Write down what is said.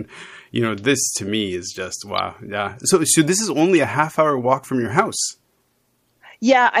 you know this to me is just wow yeah. So so this is only a half hour walk from your house. Yeah, I,